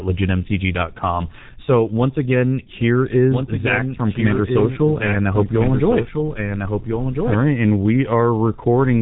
legitmtg.com. So, once again, here is Zach from Commander Social, and I hope you all enjoy it. All right, and we are recording.